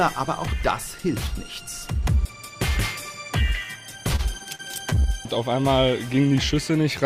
aber auch das hilft nichts. Auf einmal gingen die Schüsse nicht